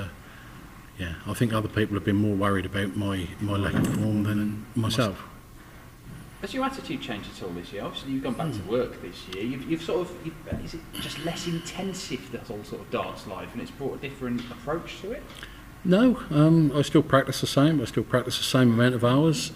yeah, I think other people have been more worried about my, my lack of form than myself. Has your attitude changed at all this year? Obviously, you've gone back to hmm. work this year. You've, you've sort of, you've, is it just less intensive, that whole sort of darts life, and it's brought a different approach to it? No, um, I still practice the same. I still practice the same amount of hours.